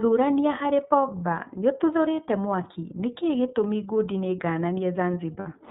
Ũthurania harĩ Pogba nĩũtuthũrĩte mwaki nĩkĩĩ gĩtũmi ngundi nĩngananie Zanzibar